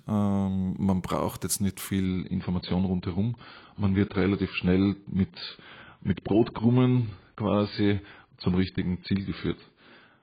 ähm, man braucht jetzt nicht viel Information rundherum. Man wird relativ schnell mit, mit Brotkrummen quasi zum richtigen Ziel geführt.